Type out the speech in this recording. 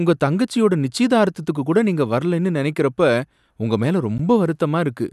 உங்க தங்கச்சியோட நிச்சயதார்த்தத்துக்கு கூட நீங்க வரலைன்னு நனைக்கிறப்ப உங்க மேல ரொம்ப வருத்தமா இருக்கு